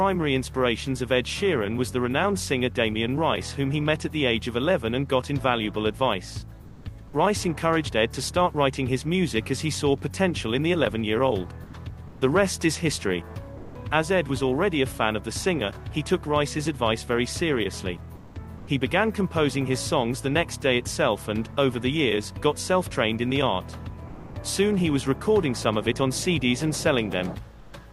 primary inspirations of Ed Sheeran was the renowned singer Damien Rice, whom he met at the age of 11 and got invaluable advice. Rice encouraged Ed to start writing his music as he saw potential in the 11 year old. The rest is history. As Ed was already a fan of the singer, he took Rice's advice very seriously. He began composing his songs the next day itself and, over the years, got self trained in the art. Soon he was recording some of it on CDs and selling them.